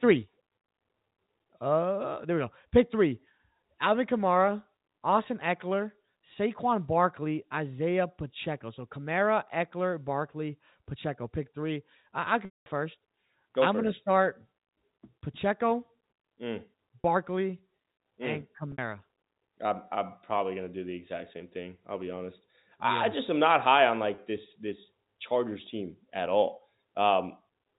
three. Uh, there we go. Pick three: Alvin Kamara, Austin Ekeler, Saquon Barkley, Isaiah Pacheco. So Kamara, Ekeler, Barkley, Pacheco. Pick three. I, I could first. Go I'm going gonna start Pacheco, mm. Barkley, and mm. Kamara. I'm, I'm, probably gonna do the exact same thing. I'll be honest. Yeah. I, just am not high on like this this Chargers team at all. Um,